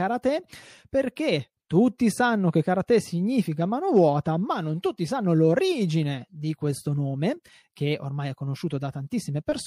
karate? Perché tutti sanno che karate significa mano vuota, ma non tutti sanno l'origine di questo nome, che ormai è conosciuto da tantissime persone,